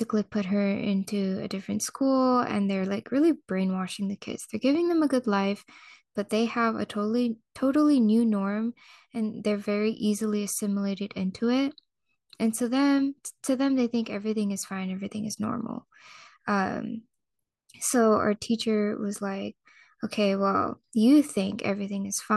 put her into a different school. And they're like really brainwashing the kids. They're giving them a good life, but they have a totally, totally new norm and they're very easily assimilated into it. And so them to them they think everything is fine, everything is normal. Um, so our teacher was like, okay, well, you think everything is